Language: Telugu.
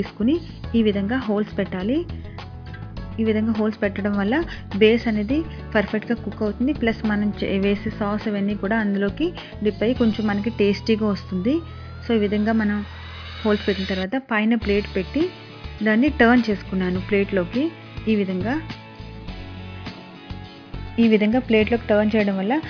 తీసుకుని ఈ విధంగా హోల్స్ పెట్టాలి ఈ విధంగా హోల్స్ పెట్టడం వల్ల బేస్ అనేది పర్ఫెక్ట్గా కుక్ అవుతుంది ప్లస్ మనం వేసే సాస్ అవన్నీ కూడా అందులోకి డిప్ అయ్యి కొంచెం మనకి టేస్టీగా వస్తుంది సో ఈ విధంగా మనం హోల్స్ పెట్టిన తర్వాత పైన ప్లేట్ పెట్టి దాన్ని టర్న్ చేసుకున్నాను ప్లేట్లోకి ఈ విధంగా ఈ విధంగా ప్లేట్లోకి టర్న్ చేయడం వల్ల